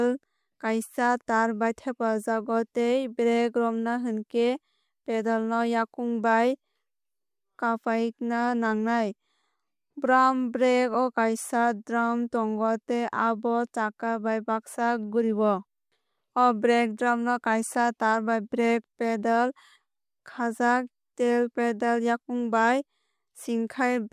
kaisa taar bai khajago tei brake romna hinkhe pedal no yakung bai kaphikna nangai. Drum brake o kaisa drum tongo tei abo chakka bai bagsa gurio. O brake drum no kaisa taar bai brake pedal khajak tei pedal yakung bai singkhai